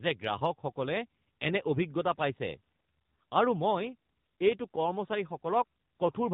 যে গ্ৰাহকসকলে এনে অভিজ্ঞতা পাইছে আৰু মই এইটো কৰ্মচাৰীসকলক কঠাৰভাৱে